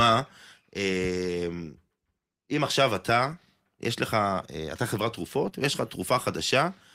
אם עכשיו אתה, יש לך, אתה חברת תרופות, ויש לך תרופה חדשה